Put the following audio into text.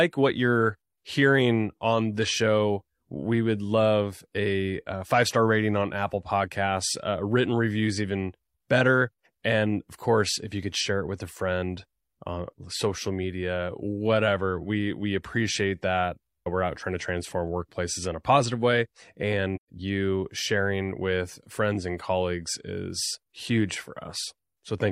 like what you're hearing on the show, we would love a, a uh, five star rating on Apple Podcasts, uh, written reviews, even better. And of course, if you could share it with a friend on uh, social media, whatever, we, we appreciate that. We're out trying to transform workplaces in a positive way, and you sharing with friends and colleagues is huge for us. So thank